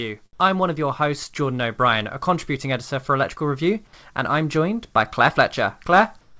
I'm one of your hosts, Jordan O'Brien, a contributing editor for Electrical Review, and I'm joined by Claire Fletcher. Claire?